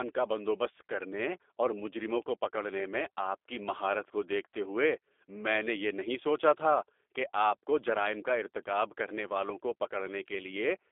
کا بندوبست کرنے اور مجرموں کو پکڑنے میں آپ کی مہارت کو دیکھتے ہوئے میں نے یہ نہیں سوچا تھا کہ آپ کو جرائم کا ارتکاب کرنے والوں کو پکڑنے کے لیے